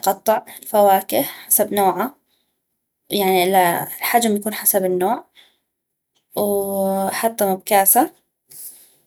اقطع الفواكه حسب نوعها يعني الحجم يكون حسب النوع واحطم بكاسة